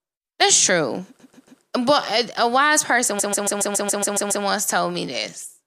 That's true. But a, a wise person once told me this